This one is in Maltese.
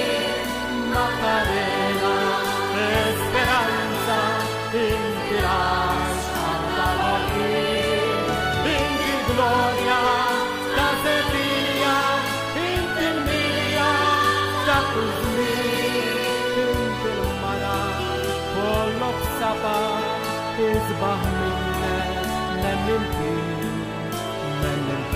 أصبح